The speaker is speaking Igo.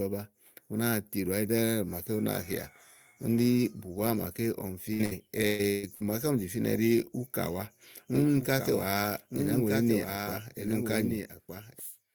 baba ú náa tiɖòà áɖi ɖɛ́ɛ màaké ú náa hià, úni ɖí ùwá màaké ɔmi fínɛ̀ màaké ɔmì zìfínɛ ɖí úkàwá úni ká àá kɛwàa ìnyáŋòlí nàkpá elí úni ká nyì.